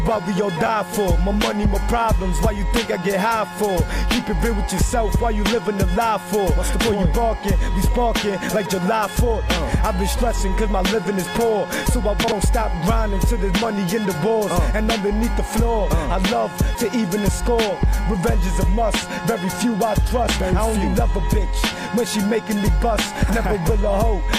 what we all die for. My money, my problems. Why you think I get high for? Keep it real with yourself. Why you living a lie for? What's the Before point? you barking, we sparking like July 4th. Uh. I've been stressing cause my living is poor. So I won't stop grinding till there's money in the walls uh, and underneath the floor. Uh, I love to even the score. Revenge is a must, very few I trust. I only few. love a bitch when she making me bust. Never will a hoe